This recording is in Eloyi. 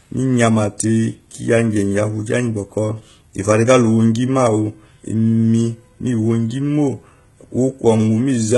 amatei lo wongi mo kow okungou me